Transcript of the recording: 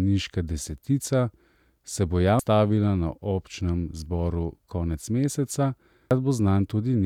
jeseniška desetica se bo javno predstavila na občnem zboru konec meseca, takrat bo znan tudi